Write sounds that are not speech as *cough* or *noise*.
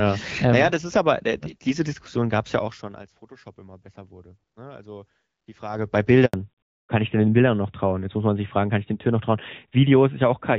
Ja. *laughs* ähm, naja, das ist aber, diese Diskussion gab es ja auch schon, als Photoshop immer besser wurde. Ne? Also die Frage bei Bildern, kann ich denn den Bildern noch trauen? Jetzt muss man sich fragen, kann ich den Türen noch trauen? Videos ist ja auch KI